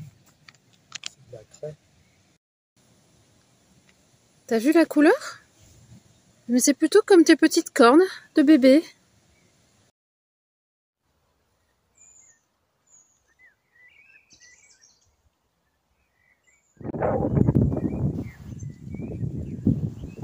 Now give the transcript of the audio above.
T'as vu la couleur Mais c'est plutôt comme tes petites cornes de bébé.